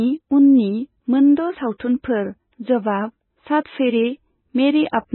उन्नि मोन द' सावथुनफोर जवाब, सात फेरे, मेरे